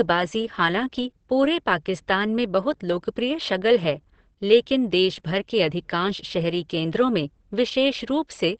पतंगबाज़ी हालांकि पूरे पाकिस्तान में बहुत लोकप्रिय शगल है, लेकिन देश भर के अधिकांश शहरी केंद्रों में, विशेष रूप से